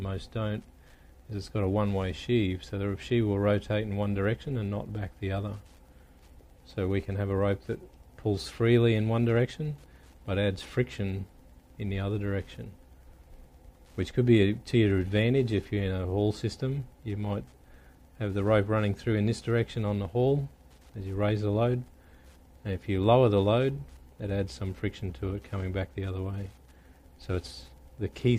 most don't is it's got a one-way sheave, so the sheave will rotate in one direction and not back the other. So we can have a rope that pulls freely in one direction but adds friction in the other direction, which could be a, to your advantage if you're in a haul system. You might have the rope running through in this direction on the haul as you raise the load, and if you lower the load, that adds some friction to it coming back the other way. So it's the key